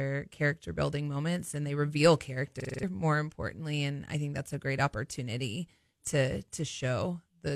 they're character building moments and they reveal character more importantly, and I think that's a great opportunity to to show the